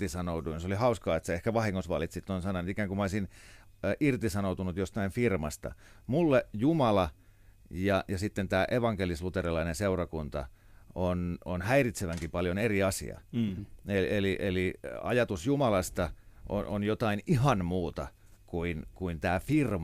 irtisanouduin. Se oli hauskaa, että sä ehkä vahingossa valitsit tuon sanan. Ikään kuin mä olisin irtisanoutunut jostain firmasta. Mulle Jumala ja, ja sitten tämä evankelis-luterilainen seurakunta on, on häiritsevänkin paljon eri asia. Mm. Eli, eli, eli ajatus Jumalasta on, on jotain ihan muuta kuin, kuin tämä firma